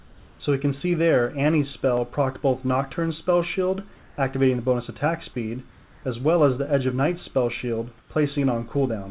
So we can see there Annie's spell procced both Nocturne's spell shield, activating the bonus attack speed, as well as the Edge of Night spell shield, placing it on cooldown